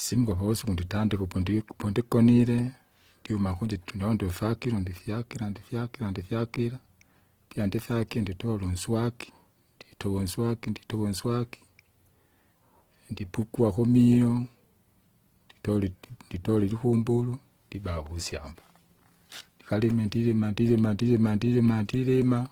Ndisimuka pawusiku nditandika upundi pondikonile, ndiumakunji ndondo ufakilo ndifyakira ndifyaira ndifyakira, pyandifyakie nditora unswaki, ndituu unswaki ndituu unswaki, ndipukwa kumio, nditore itipu- nditore ilikumbulu ndiba kusyamba. Ndikalime ndilima ndilima ndilima ndilima ndilima!